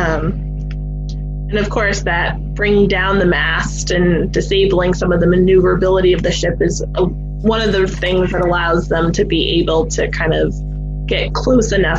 um, and of course that bringing down the mast and disabling some of the maneuverability of the ship is a, uh, one of the things that allows them to be able to kind of get close enough